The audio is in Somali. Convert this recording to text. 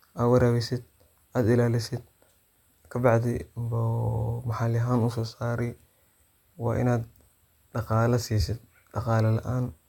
aa warabisid ,ad ilalisid kabacdi yuu bahal ahan usosari. waa inad daqala sisid, daqala laan